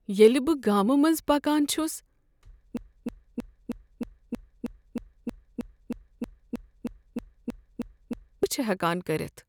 ییٚلہ بہٕ گامہٕ مٔنٛزٕ پکان چھس، چھ ہٮ۪کان کٔرتھ۔